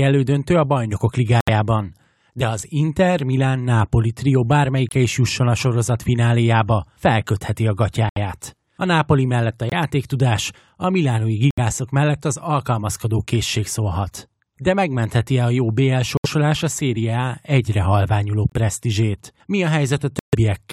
elődöntő a bajnokok ligájában. De az Inter Milán Nápoli trió bármelyike is jusson a sorozat fináléjába, felkötheti a gatyáját. A Nápoli mellett a játéktudás, a milánói gigászok mellett az alkalmazkodó készség szólhat. De megmentheti -e a jó BL sorsolás a Serie A egyre halványuló presztizsét? Mi a helyzet a többiekkel?